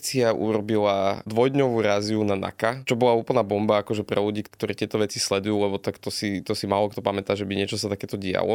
urobila dvojdňovú ráziu na NAKA, čo bola úplná bomba akože pre ľudí, ktorí tieto veci sledujú, lebo tak to si, to si málo kto pamätá, že by niečo sa takéto dialo.